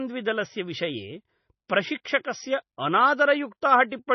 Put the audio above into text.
प्रतिद्वन्द्विदलस्य विषये प्रशिक्षकस्य अनादरयुक्ताः